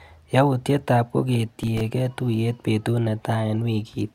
Yautyetap koketyike tuiyet betut netai eng wikit.